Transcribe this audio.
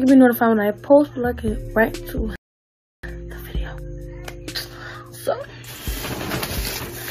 can be notified when I post. But like, right to the video. So,